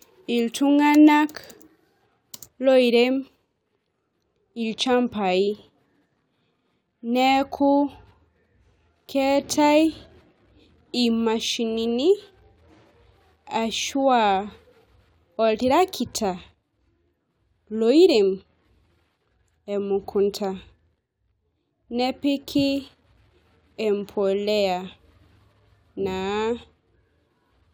iltunganak loirem ilchamai neku keetae imashinini ashua oltarakita loirem emukunta nepiki empolea naa